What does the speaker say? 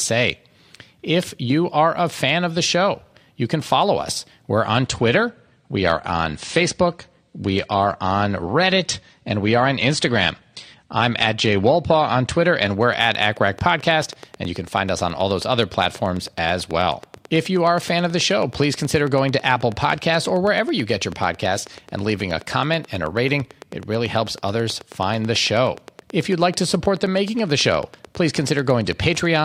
say. If you are a fan of the show, you can follow us. We're on Twitter, we are on Facebook, we are on Reddit, and we are on Instagram. I'm at Jay Wolpaw on Twitter, and we're at ACCRAC Podcast, and you can find us on all those other platforms as well. If you are a fan of the show, please consider going to Apple Podcasts or wherever you get your podcasts and leaving a comment and a rating. It really helps others find the show. If you'd like to support the making of the show, please consider going to